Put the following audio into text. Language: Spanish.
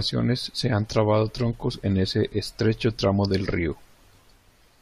ocasiones se han trabado troncos en este estrecho tramo del río.